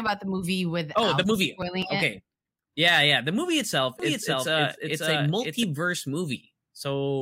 about the movie with Oh, the movie. okay. It? Yeah, yeah. The movie itself, it's it's a it's a multiverse movie. So